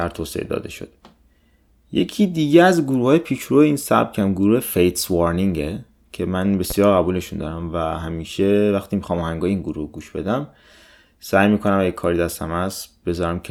توسعه داده شد یکی دیگه از گروه های پیشرو این سبک هم گروه فیتس وارنینگه که من بسیار قبولشون دارم و همیشه وقتی میخوام آهنگای این گروه گوش بدم سعی میکنم اگه کاری دستم هست بذارم